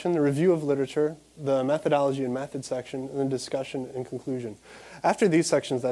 the review of literature, the methodology and method section, and then discussion and conclusion. After these sections,